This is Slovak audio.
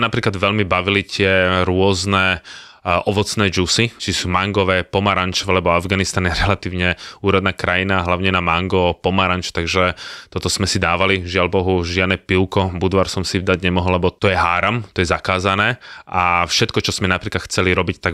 napríklad veľmi bavili tie rôzne ovocné džusy, či sú mangové, pomaranč, lebo Afganistan je relatívne úradná krajina, hlavne na mango, pomaranč, takže toto sme si dávali. Žiaľ Bohu, žiadne pivko, budvar som si dať nemohol, lebo to je háram, to je zakázané a všetko, čo sme napríklad chceli robiť, tak